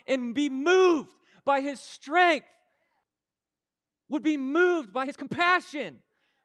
and be moved by his strength, would be moved by his compassion